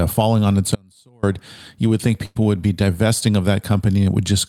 uh, falling on its sword, you would think people would be divesting of that company and it would just